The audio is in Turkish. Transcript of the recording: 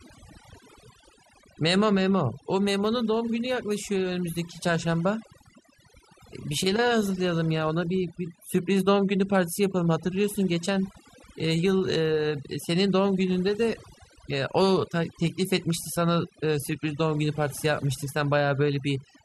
Memo Memo. O Memo'nun doğum günü yaklaşıyor önümüzdeki çarşamba. E, Bir şeyler hazırlayalım ya ona bir, bir sürpriz doğum günü partisi yapalım. Hatırlıyorsun geçen e, yıl e, senin doğum gününde de e, o ta- teklif etmişti sana e, sürpriz doğum günü partisi yapmıştık. Sen bayağı böyle bir